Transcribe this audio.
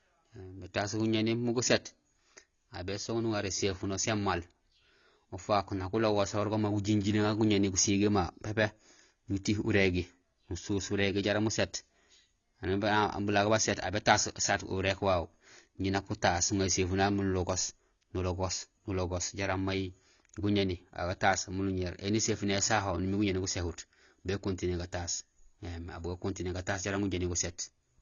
Étaas guñéni imbi guséét, aw bésong nuŋar éséfuno sin maal ufaak nak ulogosoor go ma ujinjiin wa guñéni tiyééŋ ma pépé, nutu urégi, nusuus urégi jaraam uséét éni bulago baséét aw bésaat uwuréék wawu imbi nak utaas, uŋa éséfuno yayu miin ulogoos, nulogoos, nilogoos jaraam may guñéni, aw gataas miin uñéér éni éséfunohi ésaho numiir guñéni guséhut, békontiné gataas éém aw bu gakontiné gataas jaraam guñéni guséét.